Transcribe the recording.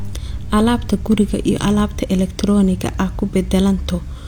alaabta guriga iyo alaabta elektarooniga ah ku beddelanto